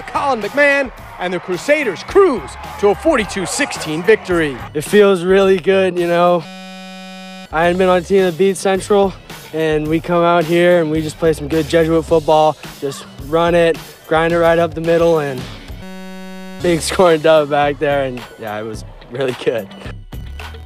Colin McMahon, and the Crusaders cruise to a 42-16 victory. It feels really good, you know. I hadn't been on a team that beat Central and we come out here and we just play some good Jesuit football, just run it, grind it right up the middle, and big scoring dub back there. And yeah, it was really good.